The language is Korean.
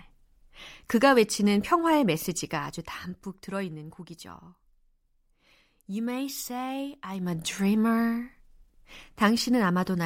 그가 외치는 평화의 메시지가 아주 담뿍 들어있는 곡이죠. You may say I'm a dreamer. 당신은 아마도